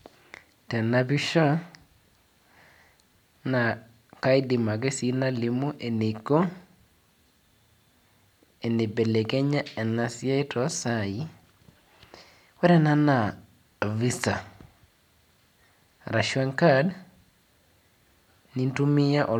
tenapisha naa kaidima akesii nalimu eneiko enaibelekenya ena tosai. Ore ena naa visa arashu encard nintumia